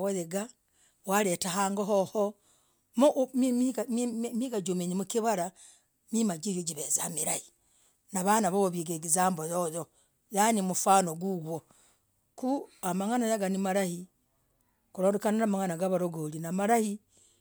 ulet migachemenji mkivarah mimaah javoo givaza milavi na vanaa vovoo wegizah mimaah rilahi vaezah egizamboo yoyoyo yani mfano guguo ku, amanganah agah nialahi kundondekana na valagoli malahi